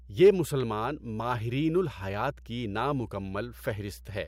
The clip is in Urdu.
یہ مسلمان ماہرین الٰہیات کی نامکمل فہرست ہے۔